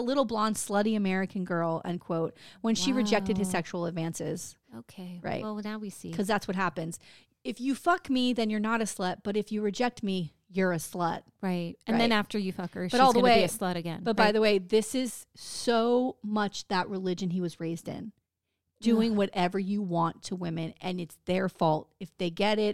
little blonde, slutty American girl, unquote, when wow. she rejected his sexual advances. Okay. Right. Well, now we see. Because that's what happens. If you fuck me, then you're not a slut. But if you reject me, you're a slut. Right. And right. then after you fuck her, but she's going to be a slut again. But right? by the way, this is so much that religion he was raised in doing whatever you want to women and it's their fault. If they get it,